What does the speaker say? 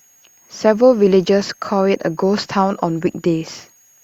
several villagers call IT A ghost Town on weekdays